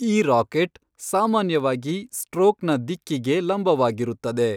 ಈ ರಾಕೆಟ್ ಸಾಮಾನ್ಯವಾಗಿ ಸ್ಟ್ರೋಕ್ನ ದಿಕ್ಕಿಗೆ ಲಂಬವಾಗಿರುತ್ತದೆ.